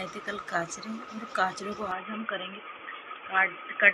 थे कल काचरे और काचरे को आज हम करेंगे काट कट